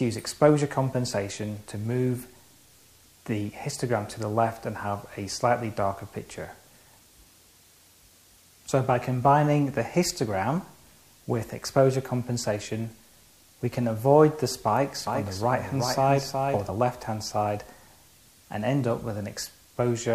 use exposure compensation to move the histogram to the left and have a slightly darker picture. So by combining the histogram with exposure compensation, we can avoid the spikes on the right hand side or the left hand side and end up with an exposure